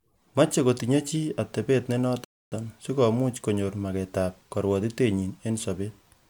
Moche kotinye chii atebet ne noton, si komuch konyor mageetab korwotitenyin en sobet.